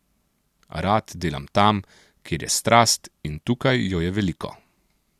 Rad delam tam, kjer je strast, in tukaj je je veliko.